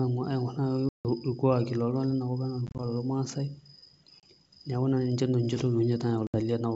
aingorr naai irkuaki lenakop ang' ena orkuak lormaasai, neeku ina oshi nayau iltalii enakop.